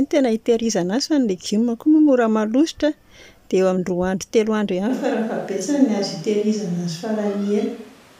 no tena hiterizana azy, fa ny legioma koa moa mora malozotra dia eo amin'ny roa andro telo andro eo ihany fara fahabetsany no azo hitahirizana azy faran'ny ela